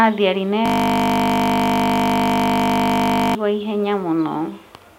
Thierry Neville, wa ihenya mũno ,